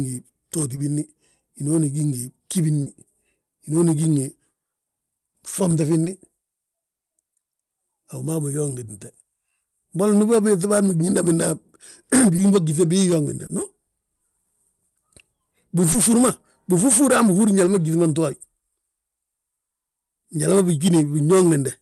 ngi btooti billi, hinooni gi ngi bgí billi, hinooni gi ngi ffomte finni. A wi maa wi biyooŋdite, bogi mo ndi we weeti bâan bege ñina, bigim bo gyíŧe, bii yyooŋdinde, noo. Binfúfur ma, bifúfur han bihúri njali ma gyíŧi ma ntoyi, njali ma bigíni binyooŋdinde.